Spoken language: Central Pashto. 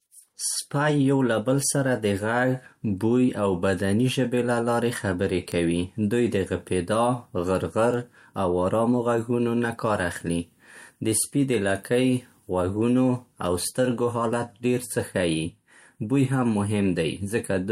سپي یو له بل سره د غږ، بوی او بدني ژبې له لارې خبرې کوي. دوی د غپېدا، غرغر او ارامو غږونو نه کار اخلي. د سپي د لکۍ، غوږونو او سترګو حالت ډېر څه ښيي. بوی هم مهم دی؛ ځکه